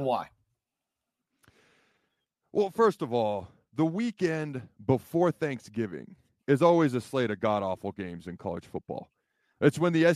and why? Well, first of all, the weekend before Thanksgiving is always a slate of god awful games in college football. It's when the